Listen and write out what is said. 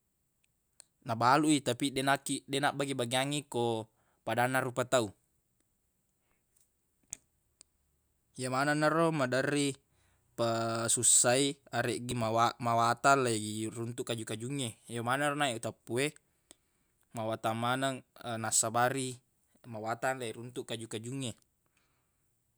nabaluq i tapi deq nakki- deq nabbage-bageangngi ko padanna rupa tau ye manenna ro maderri pesussai areggi mawata- mawatang leiruntuq kaju-kajungnge ye maneng naro naq e uteppu e mawatang maneng nassabari mawatang leiruntuq kaju-kajungnge